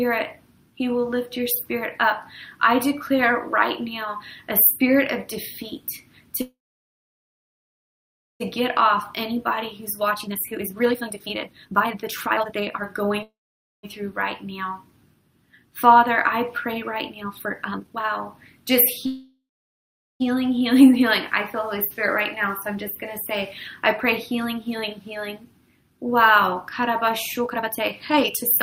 He will lift your spirit up. I declare right now a spirit of defeat to get off anybody who's watching this who is really feeling defeated by the trial that they are going through right now. Father, I pray right now for, um, wow, just healing, healing, healing. I feel Holy Spirit right now, so I'm just going to say, I pray healing, healing, healing. Wow, karabate, hey, to